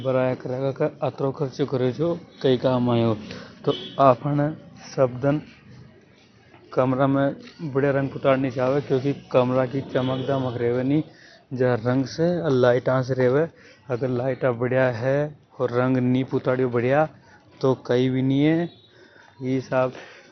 कहेगा। उतरो खर्चों कार्यों जो कई काम नि आयो। रंग से अर लाइट से रेवे। अगर लाइटा बढ़िया हे अर रंग नि हे तो कई भी नि हे। जिसे